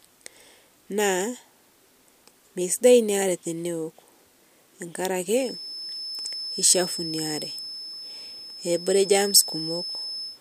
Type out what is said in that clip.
naa meisidai inia aree tenewok tankarakee keichapuu inia aree eboree germs kumoo